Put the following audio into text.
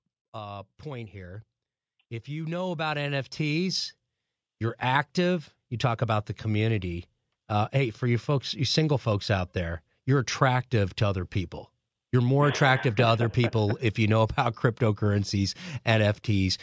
uh, point here. If you know about NFTs, you're active, you talk about the community. Uh, hey, for you folks, you single folks out there, you're attractive to other people. You're more attractive to other people if you know about cryptocurrencies, NFTs,